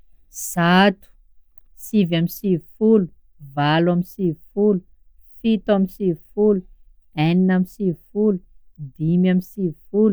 Zato, sivy amby sivifolo, valo amby sivifolo, fito amby sivifolo, enina amby sivifolo, dimy amby sivifolo,